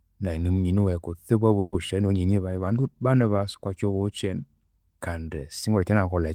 Nayu nimunyoni wayi kutsibu, abosi abu nibanyoni bayi, abandu bani basa okwakyihugho kyino kandi singwithe ekyanangakolha